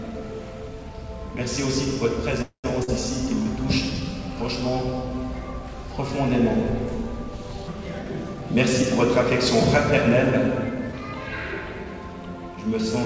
Merci aussi pour votre présence ici qui me touche franchement, profondément. Merci pour votre affection fraternelle. Je me sens